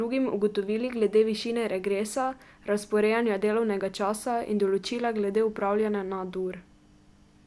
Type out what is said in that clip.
drugim ugotovili glede višine regresa, razporejanja delovnega časa in določila glede opravljanja nadur.